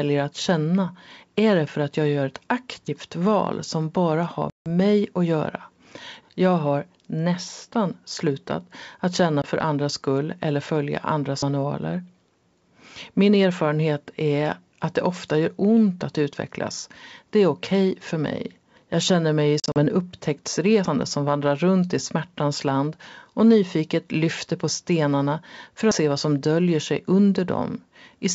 väljer att känna är det för att jag gör ett aktivt val som bara har mig att göra. Jag har nästan slutat att känna för andras skull eller följa andras manualer. Min erfarenhet är att det ofta gör ont att utvecklas. Det är okej okay för mig. Jag känner mig som en upptäcktsresande som vandrar runt i smärtans land och nyfiket lyfter på stenarna för att se vad som döljer sig under dem.